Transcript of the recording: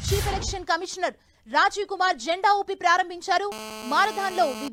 chief election commissioner Rajiv Kumar జెండా ఊపి ప్రారంభించారు మారధాన్ లో